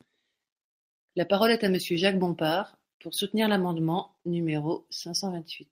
La parole est à Monsieur Jacques Bompard, pour soutenir l’amendement numéro cinq cent vingt-huit.